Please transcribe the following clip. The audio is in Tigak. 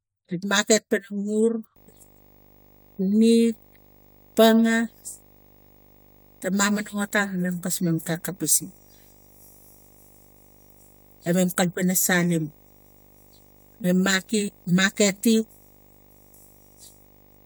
rik makeet pana nik panga ta mamana motang mam kas marn kapisi me kalapang ina salim mem maki maketi